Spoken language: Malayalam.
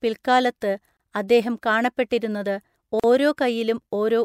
പിൽക്കാലത്ത് അദ്ദേഹം കാണപ്പെട്ടിരുന്നത് ഓരോ കയ്യിലും ഓരോ